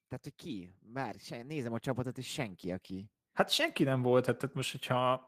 Tehát, hogy ki? már se, nézem a csapatot, és senki, aki... Hát senki nem volt, hát tehát most, hogyha